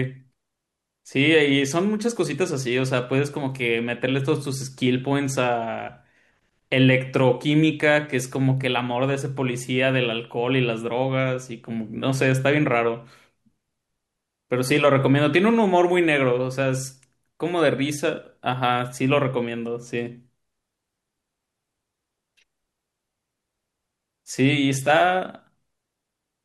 sí, y son muchas cositas así, o sea, puedes como que meterle todos tus skill points a electroquímica, que es como que el amor de ese policía del alcohol y las drogas y como, no sé, está bien raro, pero sí, lo recomiendo. Tiene un humor muy negro, o sea, es como de risa, ajá, sí lo recomiendo, sí. Sí, y está